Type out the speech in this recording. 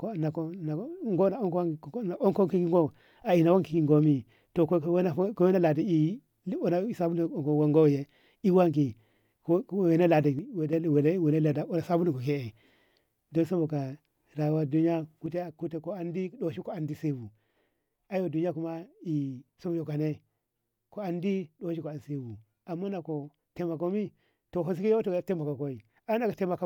gono unko ko a ina wanki ka'i gomi to ko ka wana lada unno sabulu bo wangi ey i wanki ko wena lada unno sabuluye ye dan saboda rayuwa duniya ka andi doshi ka andi ko siyebu amman nako taimako me to shiye ka manto an taimaka